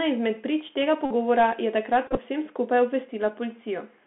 izmed prič tega pogovora je takrat o vsem skupaj obvestila policijo.